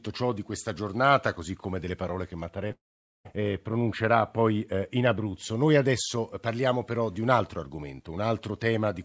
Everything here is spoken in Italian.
ciò, di questa giornata, così come delle parole che Mattarella eh, pronuncerà poi in Abruzzo. Noi adesso parliamo però di un altro argomento, un altro tema di